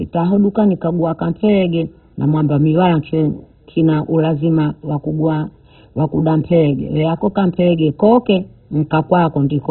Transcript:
kahita aho dukani kagua kampege, namwamba mi wala nkio kina ulazima wa kuguha wa kuda mpege, we hako kampege koke nka kwako ndiko